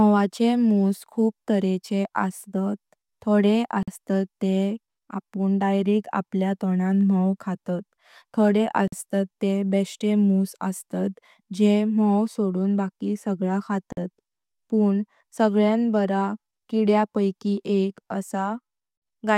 म्हवाचे मुस खूप तरेचे अस्तात थोडे अस्तात ते अपुन डायरेक्ट आपल्याक तोणान म्हव खात। थोडे अस्तात ते बेष्टे मुस अस्तात जे म्हव सोडून बाकी सगळा खातात। पण सगळ्यान बरा किड्या पैली एक असा